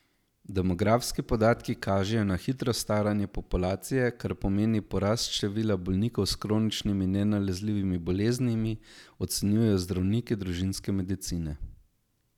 Demografski podatki kažejo na hitro staranje populacije, kar pomeni porast števila bolnikov s kroničnimi nenalezljivimi boleznimi, ocenjujejo zdravniki družinske medicine.